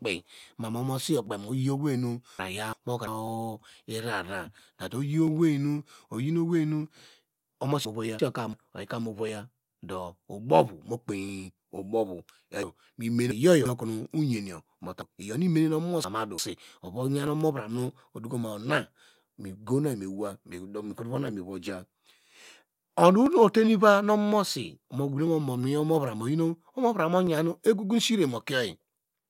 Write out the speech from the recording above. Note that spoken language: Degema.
yoke oyi owei nu mohira yaw irara na oyiowenu omosika muvayc oyika omovaya, do buwvu mokpei obowvu do yoyo minmene okonu oyem yomutamu adu yonu imem no omosi ogoyan omovram nu mu dokomo migonu oyi mewo onu ite niva no omomosi mobine kono momon miwin omovram, omovram moyan egogosire mokie oyi